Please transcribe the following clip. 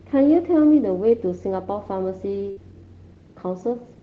can you tell me the way to Singapore Pharmacy Council